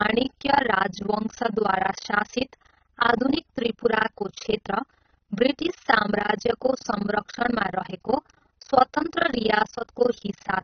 माणिक्य राजवंशद्वारा शासित आधुनिक त्रिपुराको क्षेत्र, ब्रिटिस साम्राज्यको संरक्षणमा रहेको स्वतन्त्र रियासतको हिस्सा